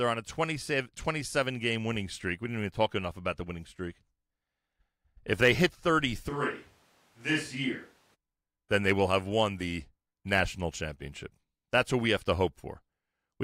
they're on a 27 game winning streak. We didn't even talk enough about the winning streak. If they hit 33 this year, then they will have won the national championship. That's what we have to hope for. We